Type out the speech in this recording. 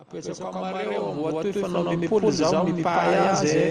Apetrako amareo amboa toy fa naho mipoly zao mipay azy e!